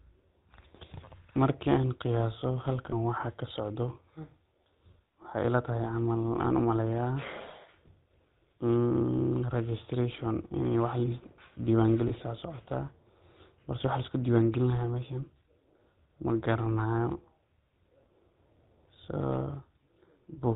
Marki an qiyaaso halkan waxa kasocdo, waxay ilatahay camal an umaleya registration ini wax lis diwan gelis aya socota, mase waxa lisku diwan gelinayo meshan magaranayo, so